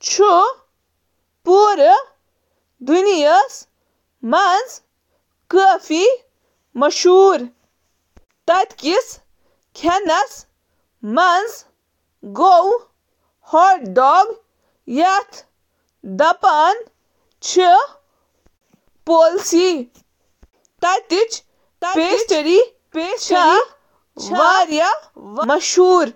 اکثر گاڈٕ یا سورٕ ماز پٮ۪ٹھ مبنی آسان، کُنہِ ساتہٕ زٔمیٖنَس پٮ۪ٹھ تہٕ ماز بالہٕ پٲٹھۍ تٔلِتھ۔ "ڈنمارکُک قومی ڈِش" چُھ سٹیگٹ فلیسک - سورٕ مازٕک ٹُکرٕ، یُس کرکرا تام تُلنہٕ چُھ یوان، تہٕ پتہٕ چُھ سیوِتھ آلو تہٕ پارسلے سوسس سۭتۍ پیش یوان کرنہٕ۔